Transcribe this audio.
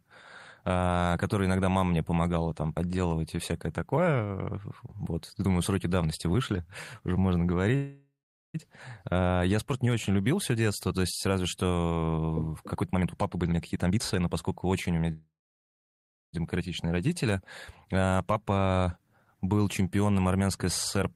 А, который иногда мама мне помогала там подделывать и всякое такое. Вот, думаю, сроки давности вышли, уже можно говорить. А, я спорт не очень любил все детство, то есть разве что в какой-то момент у папы были на меня какие-то амбиции, но поскольку очень у меня демократичные родители, а, папа был чемпионом Армянской ССР по